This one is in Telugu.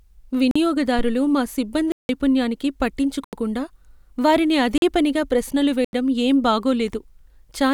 వినియోగదారులు మా సిబ్బంది నైపుణ్యానికి పట్టించుకోకుండా, వారిని అదేపనిగా ప్రశ్నలు వేయడం ఏం బాగోలేదు. చాలా